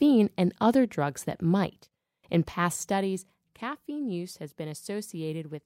and other drugs that might. In past studies, caffeine use has been associated with